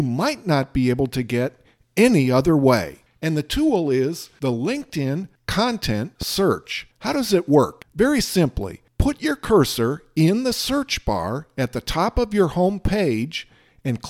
might not be able to get any other way. And the tool is the LinkedIn Content Search. How does it work? Very simply, put your cursor in the search bar at the top of your home page and